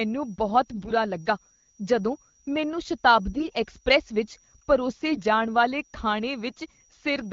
ਮੈਨੂੰ ਬਹੁਤ ਬੁਰਾ ਲੱਗਾ ਜਦੋਂ ਮੈਨੂੰ ਸ਼ਤਾਬਦੀ ਐੱਕਸਪ੍ਰੈਸ ਵਿੱਚ ਪਰੋਸੇ ਜਾਣ ਵਾਲੇ ਖਾਣੇ ਵਿੱਚ ਸਿਰ